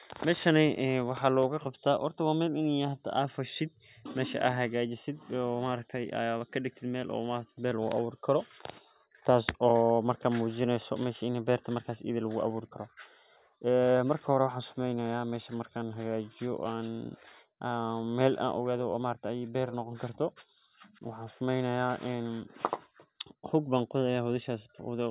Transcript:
Waa inayna fasha, hagaajisaa, ka digto meel beer lagu abuuri karo. Marka ogaatid inay beer noqon karto, waan qudhi,